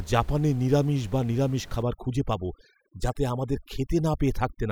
জাপানে নিরামিষ বা নিরামিষ খাবার খুঁজে পাব যাতে আমাদের খেতে না পেয়ে থাকতে